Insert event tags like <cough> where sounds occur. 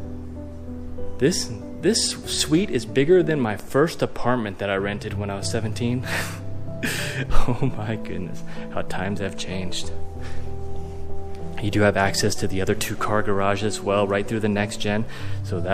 This this suite is bigger than my first apartment that I rented when I was 17. <laughs> oh my goodness, how times have changed. You do have access to the other two car garage as well, right through the next gen, so that